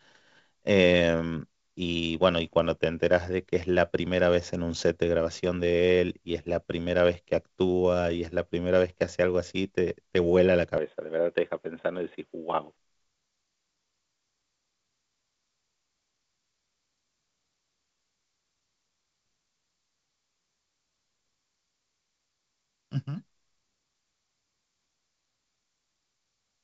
Em, y bueno, y cuando te enteras de que es la primera vez en un set de grabación de él, y es la primera vez que actúa, y es la primera vez que hace algo así, te, te vuela la cabeza, de verdad te deja pensando y decís, wow. Ujú,